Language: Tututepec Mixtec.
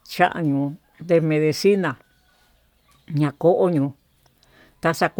chañuu, nde medecina na'a koñuu taxakuixo